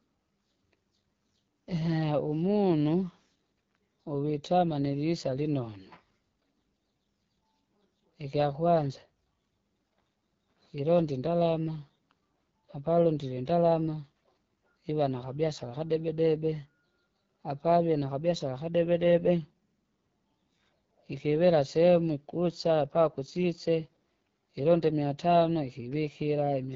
umunu, uwitama nilisa linonu, ikyakwanza, ilonde indalama, apalondile indalama, iva nakabiasara kadebe debe, apa avie nakabiasara kadebe debe. ikivila sehemu ikusapa kusise, ilonda imia tano ikivikira,